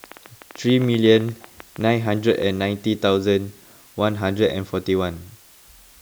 three million nine hundred and ninety thousand one hundred and forty one